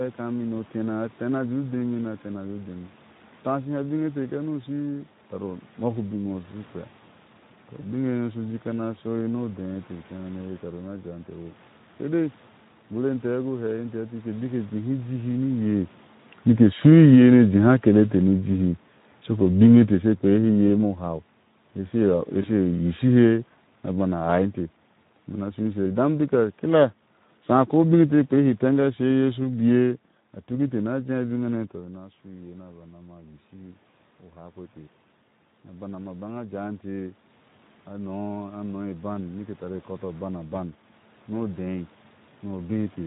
a kami ni o otena atena je u demi ni a tenna je u demi a teshihe a bine ete ke ni ushi utari umɔko u bine ino u shu kpea tɔ ubine iye yom shu jiika ni a shɔni ode inte incen hane e iye utari una jaai inte iwei. sai dai u gur e inte u gu heei nite hɛti inte bik ke jehi ijiii ni iye ni ke e shui iye ni e jehi a akeleteniye ni ijiihi u cok o bine ete ke she kpea hiye umɔ u hau iye she aa iye she yi shi he ni a bana ai inte. abina shu u ushe idan bik a kila shaa akoi u bin in te kepeahi teŋ gashe iye shu ubiiye a tuk inte ni a je abin hane tɔ. keina shui iye ni a ma yishi he uhau kpe inte ni a bana a maa bana jaai inte anɔɔ anɔɔi iban nike tari e ktɔ aban aban ni ode ni obé